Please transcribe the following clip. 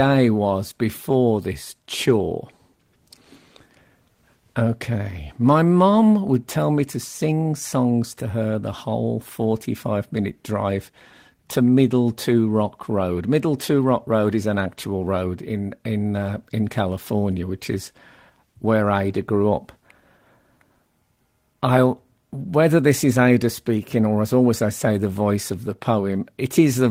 day was before this chore. Okay, my mum would tell me to sing songs to her the whole 45 minute drive to Middle Two Rock Road. Middle Two Rock Road is an actual road in in uh, in California, which is where Ada grew up. I will whether this is Ada speaking or, as always I say, the voice of the poem, it is the